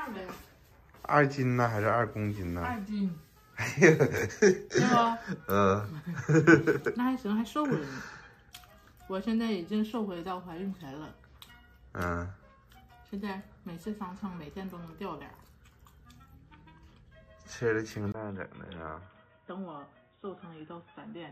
呗。二斤呢？还是二公斤呢？二斤。哎呀，是吗？嗯。那还行，还瘦了呢。我现在已经瘦回到怀孕前了。嗯。现在每次上秤，每天都能掉点儿。吃的清淡，整的是吧？等我瘦成一道闪电